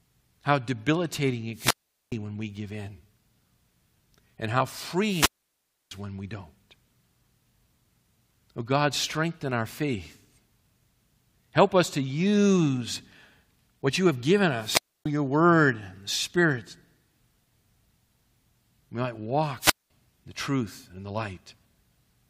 How debilitating it when we give in, and how freeing when we don't. Oh God, strengthen our faith. Help us to use what you have given your word and the Spirit. We might walk the truth and in the light.